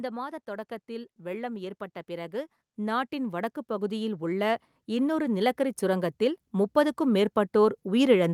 இந்த மாதத் தொடக்கத்தில், வெள்ளம் ஏற்பட்ட பிறகு நாட்டின் வடக்குப் பகுதியில் உள்ள இன்னொரு நிலக்கரிச் சுரங்கத்தில் முப்பதுக்கும் மேற்பட்டோர் உயிரிழந்தனர்.